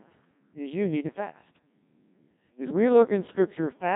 is you need to fast. As we look in Scripture,